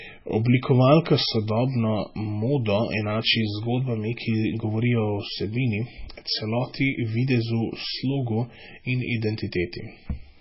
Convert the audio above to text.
Oblikovalka sodobno modo enači z zgodbami, ki govorijo o vsebini, celoti, videzu, slogu in identiteti.